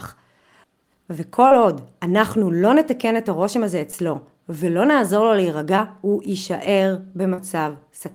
וכל עוד אנחנו לא נתקן את הרושם הזה אצלו ולא נעזור לו להירגע, הוא יישאר במצב סכנה.